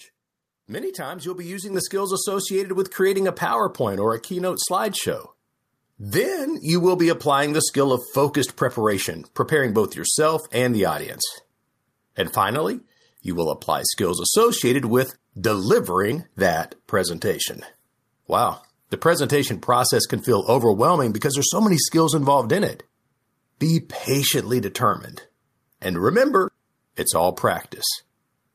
Many times you'll be using the skills associated with creating a PowerPoint or a keynote slideshow. Then you will be applying the skill of focused preparation, preparing both yourself and the audience. And finally, you will apply skills associated with delivering that presentation. Wow, the presentation process can feel overwhelming because there's so many skills involved in it. Be patiently determined. And remember, it's all practice.